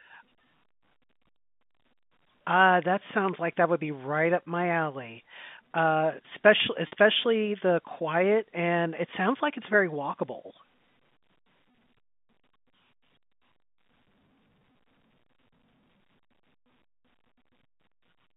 Uh, that sounds like that would be right up my alley. Uh, especially especially the quiet, and it sounds like it's very walkable.